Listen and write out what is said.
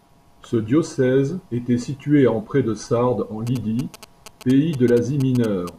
Ce diocèse était situé en près de Sardes en Lydie, pays de l'Asie mineure.